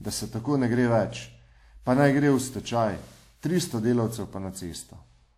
da se tako ne gre več, pa naj gre v stečaj, tristo delavcev pa na cesto.